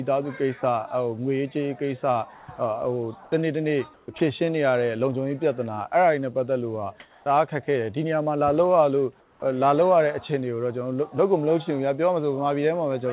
ိသားစုကိစ္စဟိုငွေကြေးကိစ္စဟိုတနေ့တနေ့ြစ်ရှင်းနေရတဲ့လုံခြုံရေးပြဿနာအဲ့အရာတွေနဲ့ပတ်သက်လို့ကတအားခက်ခဲတယ်ဒီနေရာမှာလာလောက်ရလို့လာလောက်ရတဲ့အခြေအနေကိုတော့ကျွန်တော်လုတ်ကုန်မလုတ်ချင်ဘူးဗျာပြောမှဆိုဗမာပြည်ထဲမှာပဲကျွန်